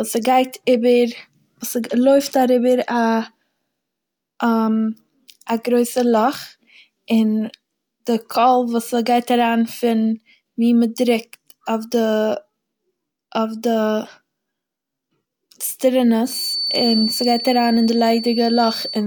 וואס ס'גייט איבער- וואס ס'לויפט אריבער א א גרויסע לאך און די קול וואס ס'גייט אריין פון ווי מ'דרוקט אויף די- אויף די סטרונעס און ס'גייט אריין אין די ליידיגע לאך און